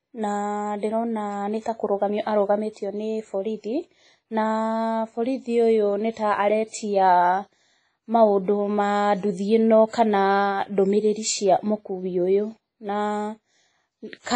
na ndĩrona nĩ ta kũrũgamio arũgamĩtio nĩ borithi, na borithi ũyũ nĩ ta aretia maũndũ ma nduthi ĩno, kana ndũmĩrĩri cia mũkui ũyũ, na